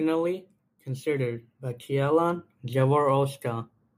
considered by Kielan-Jaworowska